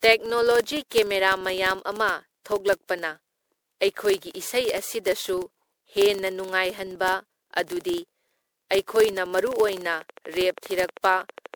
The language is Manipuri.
ꯇꯦꯛꯅꯣꯂꯣꯖꯤ ꯀꯦꯃꯦꯔꯥ ꯃꯌꯥꯝ ꯑꯃ ꯊꯣꯛꯂꯛꯄꯅ ꯑꯩꯈꯣꯏꯒꯤ ꯏꯁꯩ ꯑꯁꯤꯗꯁꯨ ꯍꯦꯟꯅ ꯅꯨꯡꯉꯥꯏꯍꯟꯕ, ꯑꯗꯨꯗꯤ ꯑꯩꯈꯣꯏꯅ ꯃꯔꯨꯑꯣꯏꯅ ꯔꯦꯞ ꯊꯤꯔꯛꯄ,